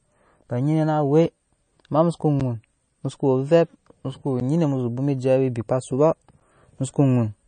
da nƴine na wei ma musoko nun mu soko wei ovep mu enyine musonusi bwoma enje awa abipasu ba nuso ŋun